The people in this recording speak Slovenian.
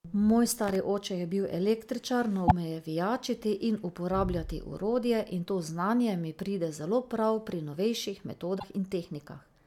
Moj stari oče je bil električar, me je vijačiti in uporabljati orodje, in to znanje mi pride zelo prav pri novejših metodah in tehnikah.